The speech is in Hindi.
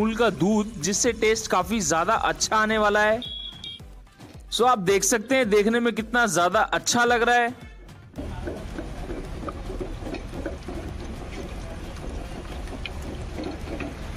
का दूध जिससे टेस्ट काफ़ी ज़्यादा अच्छा आने वाला है सो आप देख सकते हैं देखने में कितना ज़्यादा अच्छा लग रहा है